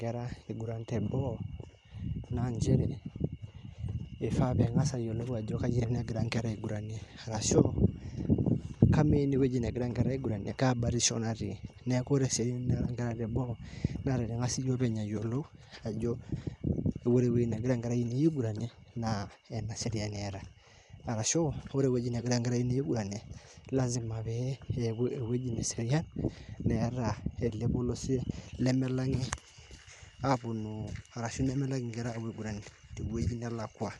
nkera eiguran teboo naa njere eifaa ping'asa ayiolou ajo kakua kera egira aiguranie ashu kamaa ene negira nkera aiguranie kabatisho natii neeku wore eseriani naata nkera teboo naa tening'as iyiee openy' ayiolou ewueji nagira nkera ainei aiguranie nakaseriani etaa arashu wore ewueji negira nkera ainei aiguranie lasima pe eserian neemeta olposie lemelang'i aponu arashu nemelang' inkera aiguranie